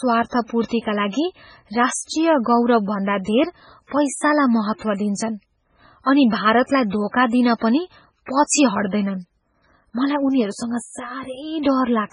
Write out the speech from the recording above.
स्वार्थपूर्तिका लागि राष्ट्रिय गौरवभन्दा धेर पैसालाई महत्त्व दिन्छन् अनि भारतलाई धोका दिन पनि पछि हट्दैनन्। मलाई उनीहरूसँग साह्रै डर लाग्छ।